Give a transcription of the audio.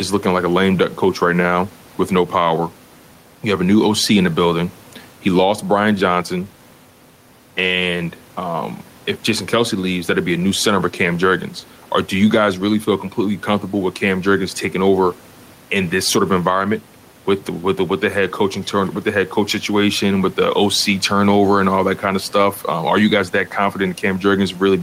is looking like a lame duck coach right now with no power. You have a new OC in the building. He lost Brian Johnson, and um, if Jason Kelce leaves, that'd be a new center for Cam Jurgens. Or do you guys really feel completely comfortable with Cam Jurgens taking over in this sort of environment with the, with the with the head coaching turn with the head coach situation with the OC turnover and all that kind of stuff? Um, are you guys that confident in Cam Jurgens really